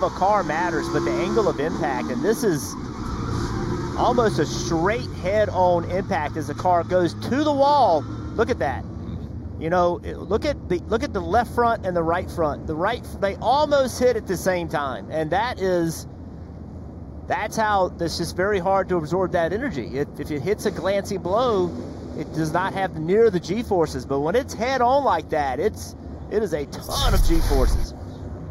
of a car matters, but the angle of impact, and this is, Almost a straight head-on impact as the car goes to the wall. Look at that. You know, look at the look at the left front and the right front. The right they almost hit at the same time, and that is that's how it's just very hard to absorb that energy. It, if it hits a glancing blow, it does not have near the G forces, but when it's head on like that, it's it is a ton of G forces.